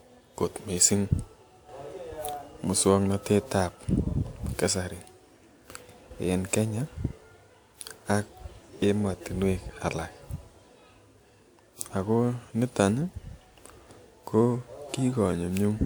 musuaknotetab kasari en Kenya ih ak emotinuek alak. Ago niton ih ko kigo nyumnyum